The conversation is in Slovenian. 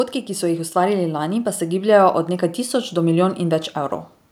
ki so jih ustvarili lani pa se gibljejo od nekaj tisoč do milijon in več evrov.